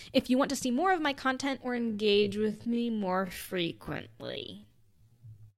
if you want to see more of my content or engage with me more frequently.